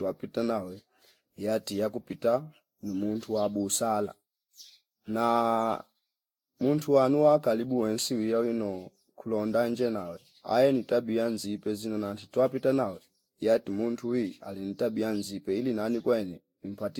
tiwapite nawe yati yakupita nu muntu wa busala na muntu wanua kalibu wensi wiya wino kulonda nje nawe aee ni tabia nzipe zinona nditwa pite nawe yatu mundu wii ali ni tabia nzipe ili na ni kwene mpati